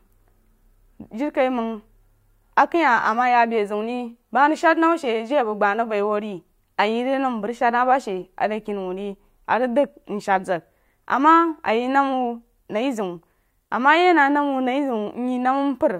jirekaiməng akah a ma ya be zeun ri bəng mah rig sad nam she dei abəg gbah rig bei wou ri a ye rig nəm bəg rig sad na ba shí a rí keni hubu ri a ríg dəg mshan zag ama a ye nam wou jai zeun ama ye na nam wou nai zəun mye nam mpər